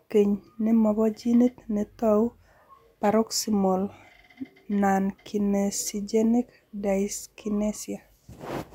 keny ne mo bo ginit ne tou paroxysmal nonkinesigenic dyskinesia?